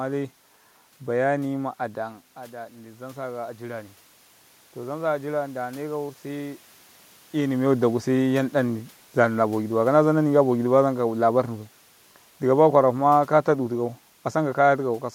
dai bayani ma aɗa aɗa nɗini zaan saka dumine to zansaka dimi ndane kau se eni mewaɗi daɡ se yan ɗanni zanana bo ɡiɗiba kana zanna ninka bo ɡiɗi ba zankau summona hni bai ɗika ba kwara kuma ka taɗu tikau asanka kare to kau ka